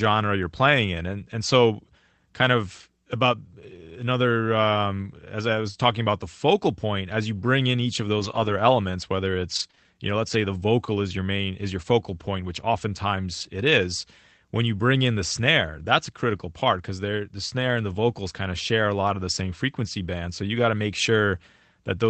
genre you're playing in. And and so, kind of about uh, another um, as I was talking about the focal point as you bring in each of those other elements, whether it's you know let's say the vocal is your main is your focal point, which oftentimes it is. When you bring in the snare, that's a critical part because the snare and the vocals kind of share a lot of the same frequency band. So you got to make sure that those